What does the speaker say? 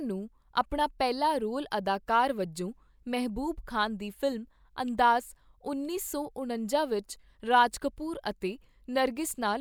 ਨੂੰ ਆਪਣਾ ਪਹਿਲਾਂ ਰੋਲ ਅਦਾਕਾਰ ਵਜੋਂ ਮਹਿਬੂਬ ਖਾਨ ਦੀ ਫ਼ਿਲਮ 'ਅੰਦਾਜ਼' ਉੱਨੀ ਸੌ ਉਣੱਜਾ ਵਿੱਚ ਰਾਜ ਕਪੂਰ ਅਤੇ ਨਰਗਿਸ ਨਾਲ